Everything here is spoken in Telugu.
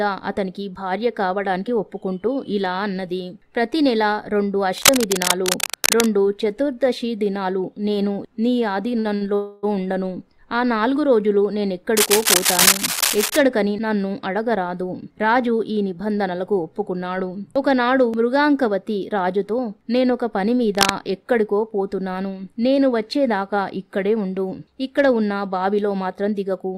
అతనికి భార్య కావడానికి ఒప్పుకుంటూ ఇలా అన్నది ప్రతి నెల రెండు అష్టమి దినాలు రెండు చతుర్దశి దినాలు నేను నీ ఆధీనంలో ఉండను ఆ నాలుగు రోజులు నేనెక్కడికో పోతాను ఎక్కడికని నన్ను అడగరాదు రాజు ఈ నిబంధనలకు ఒప్పుకున్నాడు ఒకనాడు మృగాంకవతి రాజుతో నేనొక పని మీద ఎక్కడికో పోతున్నాను నేను వచ్చేదాకా ఇక్కడే ఉండు ఇక్కడ ఉన్న బావిలో మాత్రం దిగకు